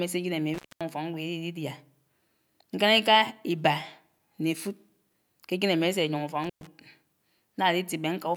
sé ájén ámí yóñ ufókñgwéd írírí díá. Ñkáníká íbá nné éfud k'éjén ámí ásé áyoñ ufókñgwéd. Nnárítímé ñká